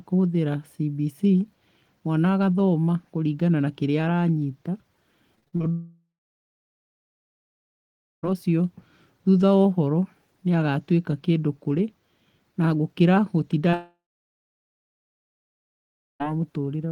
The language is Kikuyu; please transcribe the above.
kũhũthĩra CBC mwana agathoma kũringana na kĩrĩa aranyita na ũndũ ũcio thutha wa ũhoro nĩ agatuĩka kĩndũ kũrĩ na gũkĩra gũtinda wa mũtũrĩre